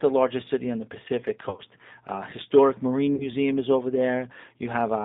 the largest city on the Pacific coast. Uh, historic Marine Museum is over there. You have